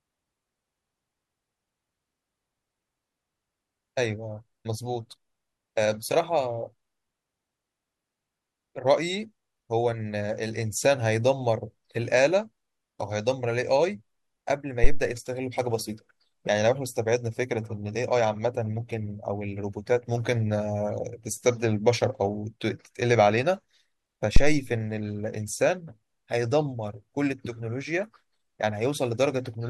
أيوه مظبوط آه، بصراحة رأيي هو إن الإنسان هيدمر الآلة أو هيدمر ال AI قبل ما يبدأ يستغله بحاجة بسيطة يعني لو احنا استبعدنا فكرة إن ال AI عامة ممكن أو الروبوتات ممكن آه، تستبدل البشر أو ت- تتقلب علينا فشايف إن الإنسان هيدمر كل التكنولوجيا يعني هيوصل لدرجة تكنولوجيا